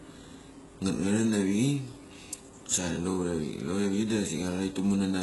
Nget ngara avichei sa kule hut avichei sa kule da asik arura titumu nanas